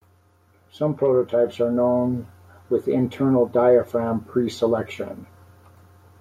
Some prototypes are known with internal diaphragm preselection.